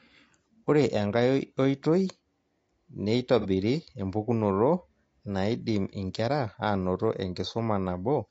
Ore enkai oitoi, neitobiri empukunoto naidim inkera anoto enkisuma nabo